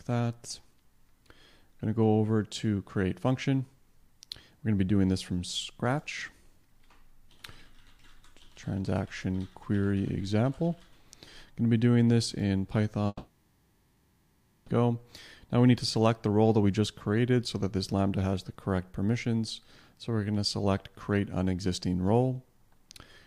that. I'm gonna go over to create function. We're gonna be doing this from scratch. Transaction query example. Gonna be doing this in Python go. Now we need to select the role that we just created so that this Lambda has the correct permissions. So we're gonna select create an existing role.